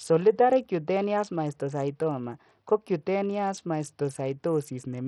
Solitary cutaneous mastocytoma ko cutaneous mastocytosis